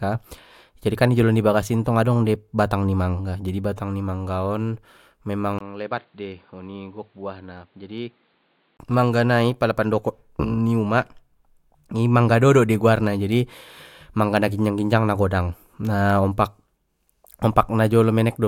ka jadikan i jolo ni bagas i adong dentong batang ni mangga jadi batang ni mangga on memang lebat dei oni gok buahna jadi, mangga nai pala pandokon ni umak i mangga dodo dei guarna na jadi mangga na ginjang ginjang na godang na ompak na jolo menek dope